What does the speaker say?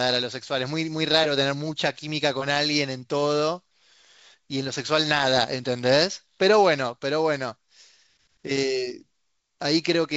a lo sexual. Es muy, muy raro tener mucha química con alguien en todo y en lo sexual nada, ¿entendés? Pero bueno, pero bueno, eh, ahí creo